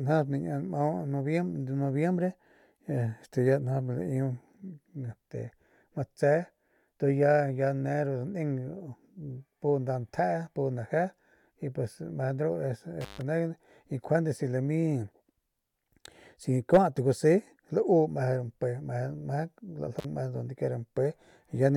lanjasp niña nmau nobiem nobiembre y este ya ni liu matse y tu ya ne ru daneng ru pu nda ntjeje pu nda naje y meje de ru sanegan y si njuande si lami si kuat gusi njuande meje lau meje biu mpe laljung meje donde quiera mpe ya